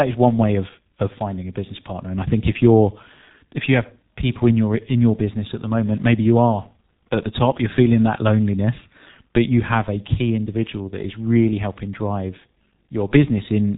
that is one way of of finding a business partner and I think if you're if you have people in your in your business at the moment, maybe you are at the top, you're feeling that loneliness, but you have a key individual that is really helping drive your business in